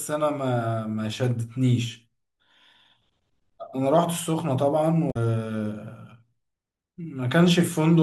أنا ما ما شدتنيش أنا رحت السخنة طبعا و ما كانش في فندق